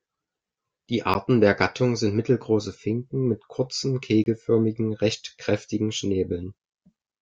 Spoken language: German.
Die Arten der Gattung sind mittelgroße Finken mit kurzen, kegelförmigen, recht kräftigen Schnäbeln.